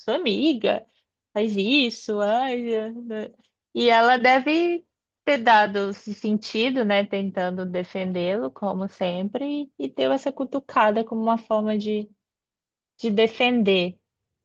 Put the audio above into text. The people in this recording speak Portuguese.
sua amiga, faz isso, ai. é, né?" E ela deve ter dado esse sentido, né, tentando defendê-lo, como sempre, e deu essa cutucada como uma forma de, de defender.